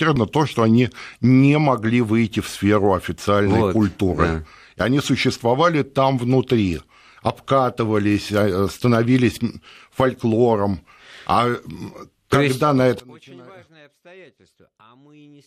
то, что они не могли выйти в сферу официальной вот, культуры. Да. Они существовали там внутри, обкатывались, э, становились фольклором. А то когда есть на это очень важное обстоятельство. А мы и не